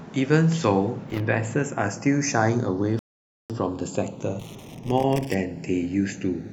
even so investors are still shying away from the sector more than they used to